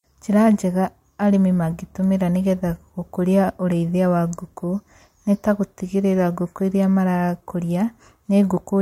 Njĩra njega arĩmi mangĩtũmĩra nĩgetha gũkũria ũrĩithia wa ngũkũ, nĩ ta gũtigĩrĩra ngũkũ iria marakũria nĩ ngũkũ